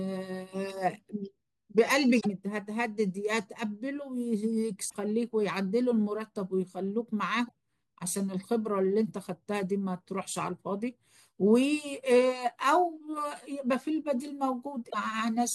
آه، بقلب جامد هتهدد يا تقبله ويكسبوك ويخليك ويعدلوا المرتب ويخلوك معاهم عشان الخبرة اللي انت خدتها دي ما تروحش على الفاضي و آه، او يبقى في البديل موجود مع ناس